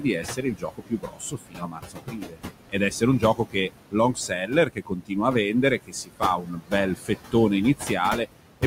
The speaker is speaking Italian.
di essere il gioco più grosso fino a marzo-aprile ed essere un gioco che long seller che continua a vendere che si fa un bel fettone iniziale e